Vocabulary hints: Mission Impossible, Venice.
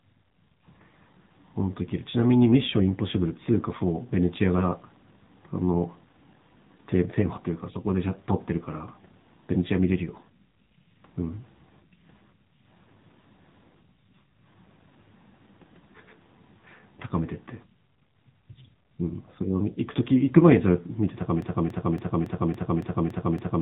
ほんと綺麗。ちなみにミッションインポッシブル2か4、ベネチアが、あの、テーテーマというかそこでじゃ撮ってるから、ベネチア見れるよ。うん。高めてって。うん。それを見行くとき、行く前にそれを見て高め